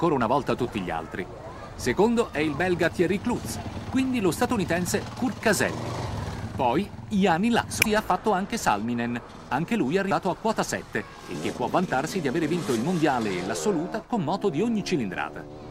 una volta tutti gli altri. Secondo è il belga Thierry Klutz, quindi lo statunitense Kurt Caselli. Poi Iani Laxo ha fatto anche Salminen, anche lui arrivato a quota 7 e che può vantarsi di avere vinto il mondiale e l'assoluta con moto di ogni cilindrata.